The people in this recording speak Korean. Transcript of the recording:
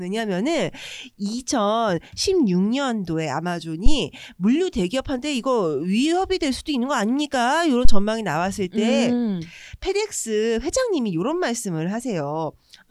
왜냐면은 2016년도에 아마존이 물류 대기업한테 이거 위협이 될 수도 있는 거 아닙니까? 이런 전망이 나왔을 때 음. 페덱스 회장님이 이런 말씀을 하세요.